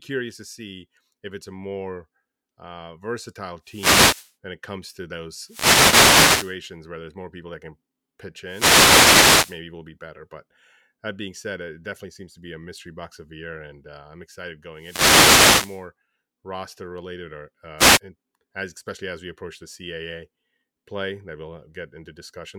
curious to see if it's a more uh, versatile team when it comes to those clutch situations where there's more people that can pitch in, and because of that, maybe we'll be better. But that being said, it definitely seems to be a mystery box of the year, and uh, I'm excited going into it. I'm sure there'll be more roster related, or uh, as especially as we approach the CAA play that we'll get into discussions